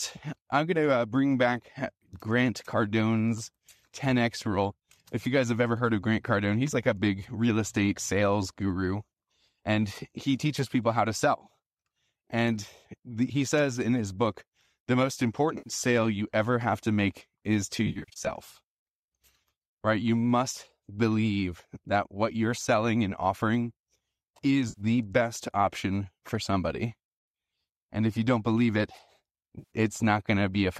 I'm going to uh, bring back Grant Cardone's 10x rule if you guys have ever heard of Grant Cardone, he's like a big real estate sales guru and he teaches people how to sell. And he says in his book, the most important sale you ever have to make is to yourself, right? You must believe that what you're selling and offering is the best option for somebody. And if you don't believe it, it's not going to be